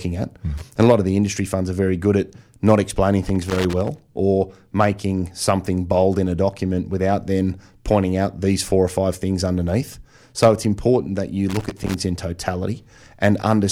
at. Mm-hmm. And a lot of the industry funds are very good at not explaining things very well or making something bold in a document without then pointing out these four or five things underneath. So it's important that you look at things in totality and understand